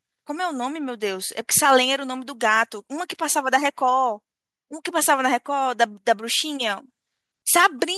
como é o nome, meu Deus? É porque Salem era o nome do gato, uma que passava da Record, uma que passava na Record, da, da bruxinha,